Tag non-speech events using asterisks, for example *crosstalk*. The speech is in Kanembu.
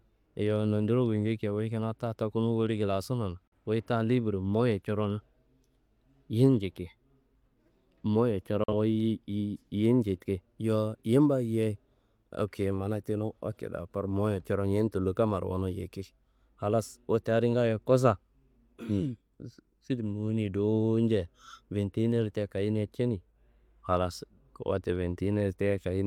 yowo nondiro ngulnjarkiwa, wuyi kina ta takunu woli gulasunon. Wuyi ta libir mowoye coron yin njiki mowon coron wuyi yin- yin njiki. Yowo yim ba yeyi okeye mana tenu, okeye dakor mowuye coron yim tullo gonu kammaro yiki. Halas wote adi ngayo kosan *hesitation* filimni wuni dowo ña vinti iner tia kayiyeniya cani. Halas wote vinti iner tia kayiyeniya